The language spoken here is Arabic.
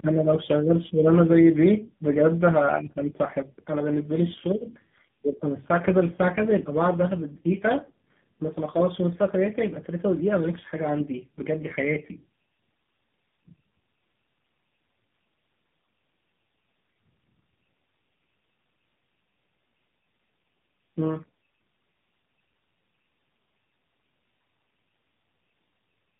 أنا لو شغال شغلانة زي دي بجد ه- هنسحب أنا بالنسبة لي الشغل يبقى من الساعة كذا للساعة كذا يبقى بعدها بدقيقة مثلا أخلص شغل الساعة 3 يبقى 3 ودقيقة مالكش حاجة عندي بجد دي حياتي امم